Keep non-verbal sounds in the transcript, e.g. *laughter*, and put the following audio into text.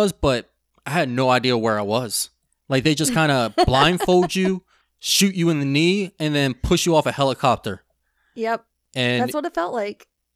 was, but I had no idea where I was. Like they just kind of *laughs* blindfold you, shoot you in the knee, and then push you off a helicopter. Yep. And that's what it felt like.